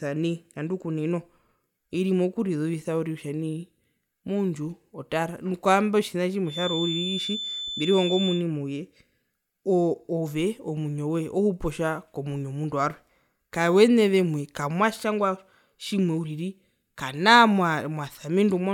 nai ngandu kunai noho, oiri imwe okurizuvisa kutja nai moundju otara kwamba otjina tjimwe tjarwe uriri itji mberihonga omuni mouye o oo ove omwinyo woye ohupu otja komwinyo womundu warwe kawene vemwe kamwatjangwa tjimwe uriri kanaa mwa mwasamendwa omwano